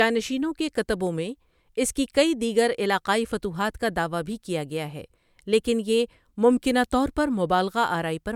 جانشینوں کے کتبوں میں اس کی کئی دیگر علاقائی فتوحات کا دعویٰ بھی کیا گیا ہے، لیکن یہ ممکنہ طور پر مبالغہ آرائی پر